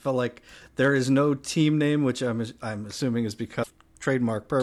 felt like there is no team name, which I'm I'm assuming is because trademark